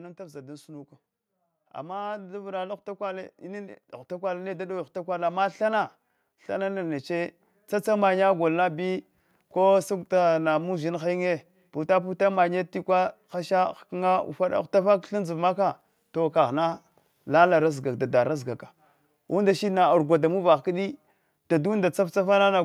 vzanarta vzadan sunuk ama davra ala ghwata kwale inana ghutakual ne da dowi thghutakwai ama thana nechne tsa tsa mannya gol be ko sakuta mamushin kanyin puta puta mamnya tikwa hasha hukna ufada hitafa kag tha an dziva maka to kaghna lala ardzik dada ardzikaka unda shid na rugwa damuvah kafi dadanda tsaftsatuma naga